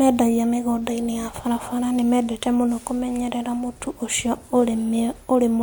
mendagia mĩgũnda-inĩ ya barabara nĩ mendete mũno kũmenyerera mũtu ũcio ũrĩ